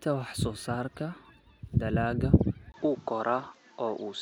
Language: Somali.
in wax-soo-saarka dalagga uu koraa oo uu